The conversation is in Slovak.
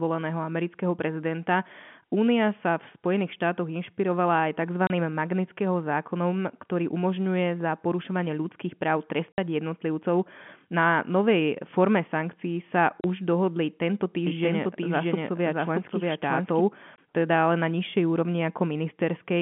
novozvoleného amerického prezidenta. Únia sa v Spojených štátoch inšpirovala aj tzv. magnického zákonom, ktorý umožňuje za porušovanie ľudských práv trestať jednotlivcov. Na novej forme sankcií sa už dohodli tento týždeň zástupcovia členských štátov, teda ale na nižšej úrovni ako ministerskej.